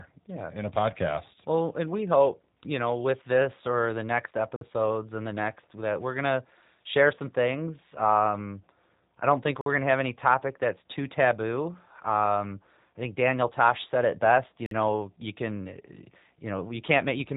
Yeah. In a podcast. Well, and we hope, you know, with this or the next episodes and the next that we're going to share some things. Um I don't think we're going to have any topic that's too taboo. Um I think Daniel Tosh said it best, you know, you can you know, you can't make you can make